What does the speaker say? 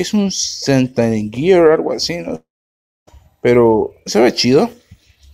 es un Sentinel Gear o algo así, no Pero se ve chido.